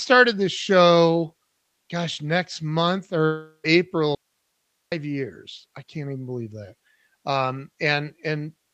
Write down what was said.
started this show, gosh, next month or April, five years. I can't even believe that. Um, and and